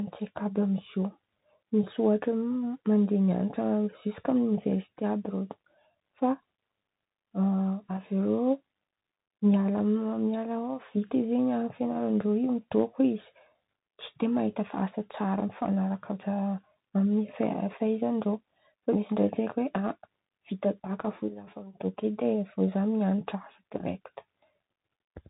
amy tsaiky àby amiziô, misy ôhatra mandeha mianatra ziosika amy ioniversite àby irô fa avy eo miala miala ao, vita zeny amy fian̈arandreo in̈y midôko izy tsy dia mahita asa tsara mifan̈araka tsara amy fahai- fahaizandreo fa misy ndraiky tsaiky oe a vita baka fo za efa midôko edy e avy eo za efa mianatra asa direkity.